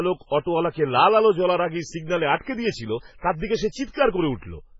চালক অটোওয়ালাকে লাল আলো জ্বলার আগেই সিগন্যালে আটকে দিয়েছিল, তার দিকে সে চিৎকার করে উঠল।